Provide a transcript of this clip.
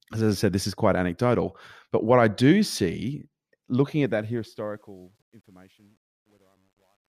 As I said, this is quite anecdotal. But what I do see, looking at that historical information, whether I'm right or